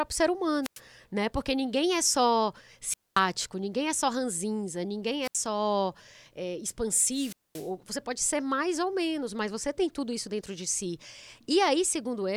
próprio ser humano, né? Porque ninguém é só simpático, ninguém é só ranzinza, ninguém só é, expansivo. Você pode ser mais ou menos, mas você tem tudo isso dentro de si. E aí, segundo